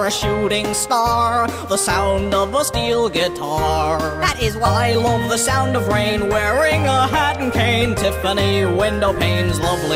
a shooting star, the sound of a steel guitar. That is I love the sound of rain, wearing a hat and cane, Tiffany window panes, lovely